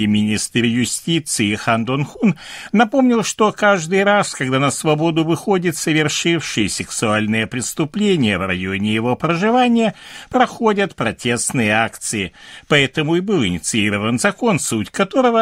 министр юстиции Хан Дон Махун напомнил, что каждый раз, когда на свободу выходит совершивший сексуальное преступление в районе его проживания, проходят протестные акции. Поэтому и был инициирован закон, суть которого